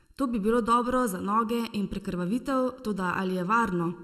To bi bilo dobro za noge in prekrvavitev, toda ali je varno?